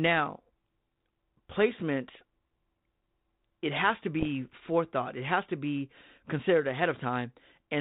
Now, placement it has to be forethought. It has to be considered ahead of time. And